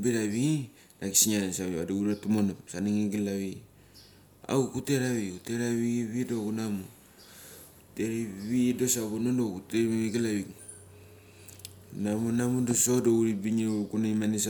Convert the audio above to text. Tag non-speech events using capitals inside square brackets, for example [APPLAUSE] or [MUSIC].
avichei da kisnia sa vadi huret tumonep snengigel avichei. Auk hutek avik hutek avik ivi do hunamu, tiutetivi da savono da [UNINTELLIGIBLE] [NOISE] hu namu namu da sot huri bang hukuna lmene